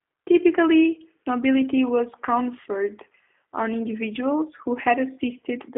Typically, nobility was conferred on individuals who had assisted the